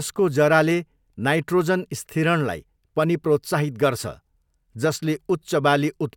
यसको जराले नाइट्रोजन स्थिरणलाई पनि प्रोत्साहित गर्छ, जसले उच्च बाली